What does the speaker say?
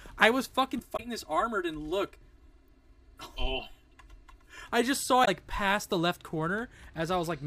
I was fucking fighting this armored and look... Oh. I just saw like past the left corner as I was like